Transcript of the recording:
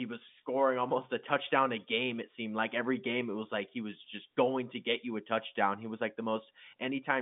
was scoring almost a touchdown a game. It seemed like every game it was like he was just going to get you a touchdown. He was like the most anytime